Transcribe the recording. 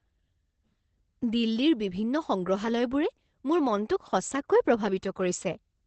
দিল্লীৰ বিভিন্ন সংগ্ৰহালয়বোৰে মোৰ মনটোক সঁচাকৈয়ে প্ৰভাৱিত কৰিছে।